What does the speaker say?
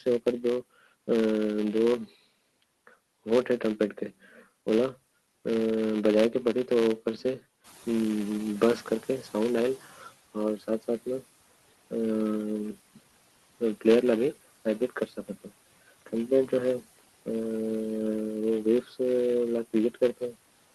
से ओकर जो होंठ हे। ट्रम्पेट के ओला बजाए के पढ़ीं। बज कर के आवाज आते ओमा से। और साथ में प्लेयलर ले भी वाइब्रेट